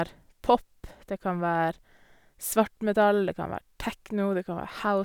pop, det kan være svartmetall, det kan være techno, det kan være house,